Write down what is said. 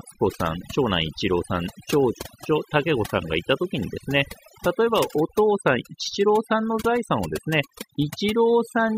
子さん、長男一郎さん、長女、竹子さんがいた時にですね、例えばお父さん、父郎さんの財産をですね、一郎さん